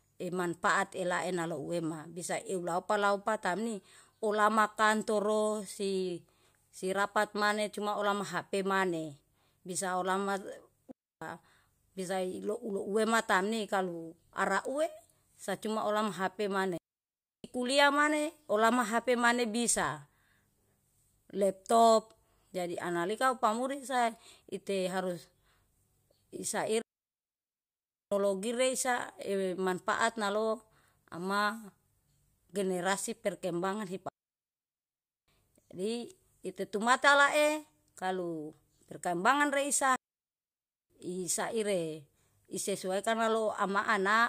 emanpaat elae nalou ema, bisa eulapa lauw patamni olama kantoro si rapat maneh cuma olama hape maneh. Bisa olama, bisa bisa ilo ulo uwemata tamne kalu arauwe sacuma olama hape maneh. Sikuliah maneh olama hape maneh bisa, lepatop jadi analika pamuri sa ite harus isaire teknologi reisa ewe manpaat nalo ama genereasi perkembangan hipamuli Ri itetumata lae kalu perkembangan reisa isaire, isesuaikan anlo ama ana